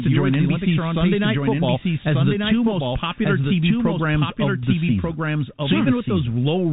viewers, the Olympics are on pace to join NBC's Sunday Night Football as the two most popular TV programs of the season. So hmm. even with those low